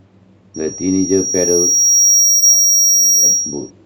the teenager paddled hard on their boat